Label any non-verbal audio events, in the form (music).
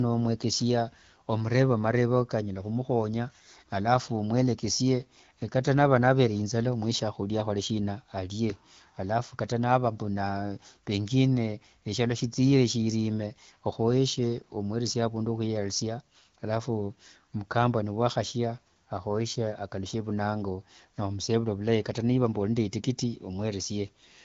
nomwekesia, omureve marevo konyala khumukhonya alafu omwelekesie nikata navere inzala omwe shiakhuria, alafu kata nava mbu (hesitation) pengine shialo shithire sirime okhoyeshe omweresie avundu wa khwiyarisia alafu mukamba nivwakhashia akhoyeshe akalukhe nango nomusevule vulai kata niva mbu iriende itikiti omweresie